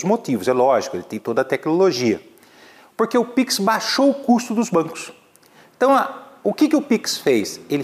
motivos, é lógico, ele tem toda a tecnologia. Porque o Pix baixou o custo dos bancos. Então, a, o que, que o Pix fez? Ele